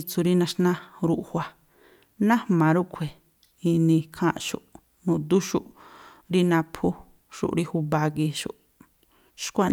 rí naxná ruꞌjua. Nájma̱ rúꞌkhui̱ ini̱ ikháa̱nꞌxu̱ꞌ. Nu̱dúxu̱ꞌ rí naphúxu̱ꞌ rí júba̱a gii̱ xúꞌ. Xkua̱ꞌnii